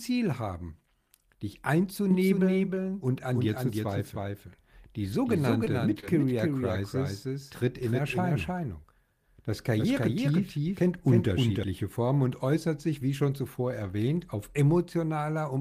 Ziel haben, dich einzunebeln und an dir zu zweifeln. Die sogenannte Mid-Career-Crisis tritt in Erscheinung. Das Karrieretief kennt unterschiedliche Formen und äußert sich, wie schon zuvor erwähnt, auf emotionaler und